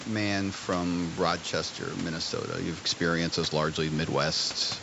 man from Rochester, Minnesota. You've experienced is largely Midwest.